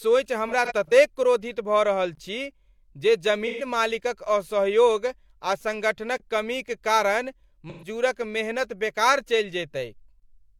सोचि हमरा ततेक क्रोधित भऽ रहल छी जे जमीन मालिकक असहयोग आ सङ्गठनक कमीक कारण मजूरक मेहनत बेकार चलि जयतैक।